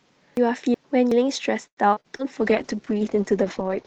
when you are feeling stressed out don't forget to breathe into the void